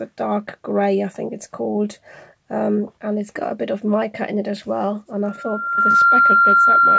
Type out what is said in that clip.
a dark grey I think it's called um, and it's got a bit of mica in it as well and I thought with the speckled bits that might actually